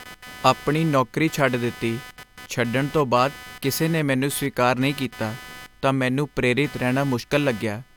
ਆਪਣੀ ਨੌਕਰੀ ਛੱਡ ਦਿੱਤੀ ਛੱਡਣ ਤੋਂ ਬਾਅਦ ਕਿਸੇ ਨੇ ਮੈਨੂੰ ਸਵੀਕਾਰ ਨਹੀਂ ਕੀਤਾ ਤਾਂ ਮੈਨੂੰ ਪ੍ਰੇਰਿਤ ਰਹਿਣਾ ਮੁਸ਼ਕਲ ਲੱਗਿਆ।